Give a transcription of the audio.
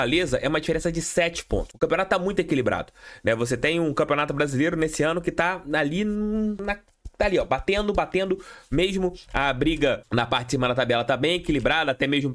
Fortaleza, é uma diferença de 7 pontos. O campeonato está muito equilibrado. Né? Você tem um campeonato brasileiro nesse ano que está ali na tá ali, ó, batendo, batendo, mesmo a briga na parte de cima da tabela tá bem equilibrada, até mesmo